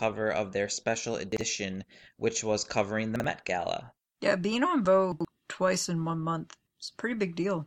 cover of their special edition, which was covering the Met Gala. Yeah, being on Vogue twice in one month is a pretty big deal.